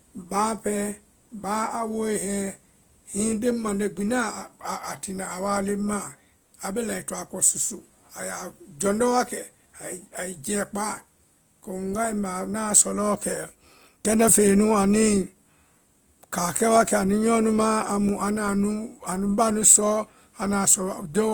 Báa pɛɛ, báa a wooe hɛ́ɛ hiŋi leŋ mande gbi naã a tina amu a leŋ maã, a bee lao ai to a kɔ susu a yaa jɔndɔ́ wa kɛɛ ai ai jɛ́ɛ kpáá, komu ŋgai ŋ báa naã sɔ kɛ kɛndɛ feŋɛ nu anuĩ kaa kɛ wa kɛ anu nyɔɔ nu ma, amu anda a nu ba nu sɔɔ, anda a sɔ jɔ